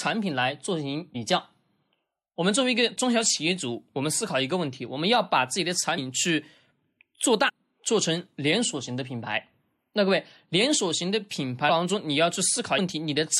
产品来进行比较。我们作为一个中小企业主，我们思考一个问题：我们要把自己的产品去做大，做成连锁型的品牌。那各位，连锁型的品牌程当中，你要去思考问题：你的